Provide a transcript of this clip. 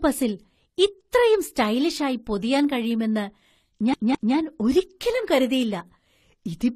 Puzzle‍ ഇത്രയും സ്റ്റൈലിഷായി പൊതിയാൻ കഴിയുമെന്ന് ഞാൻ ഒരിക്കലും കരുതിയില്ല. ഇതിപ്പോ